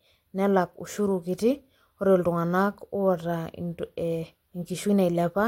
nelak ushuru kiti. ore iltunganak loota ee enkishui nailepa